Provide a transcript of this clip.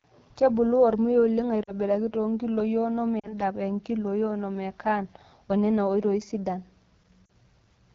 Kebulu ormuya oleng aitobiraki too nkiloi onom dap o nkiloi onom e caan onena oitoi sidan.